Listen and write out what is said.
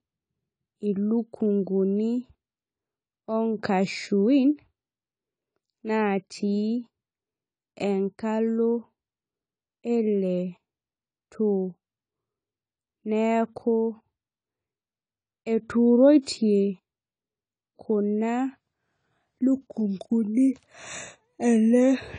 ilukunkuni onkashuin, natii enkalo ele too. Neeku etuuroitie kuna lukunkuni ele